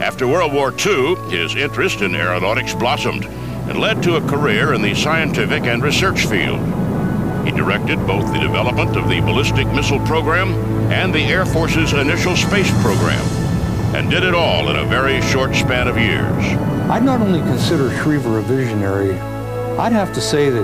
after World War II, his interest in aeronautics blossomed and led to a career in the scientific and research field. He directed both the development of the ballistic missile program and the Air Force's initial space program, and did it all in a very short span of years. I'd not only consider Schriever a visionary, I'd have to say that